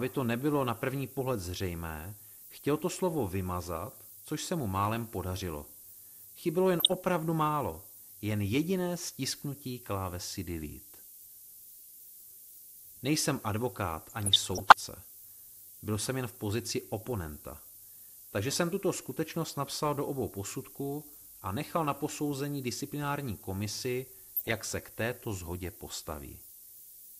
to nebylo na první pohled zřejmé, chtěl to slovo vymazat, což se mu málem podařilo. Chybilo jen opravdu málo, jen jediné stisknutí klávesy delete. Nejsem advokát ani soudce. Byl jsem jen v pozici oponenta. Takže jsem tuto skutečnost napsal do obou posudků a nechal na posouzení disciplinární komisi, jak se k této zhodě postaví.